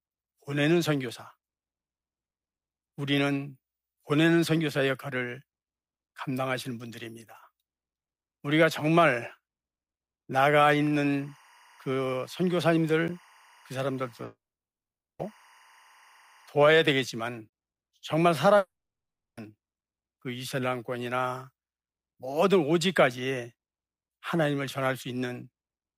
보내는 선교사. 우리는 보내는 선교사 역할을 감당하시는 분들입니다. 우리가 정말 나가 있는 그 선교사님들 그 사람들도 도와야 되겠지만 정말 사람이 없는 그 이슬람권이나 모든 오지까지 하나님을 전할 수 있는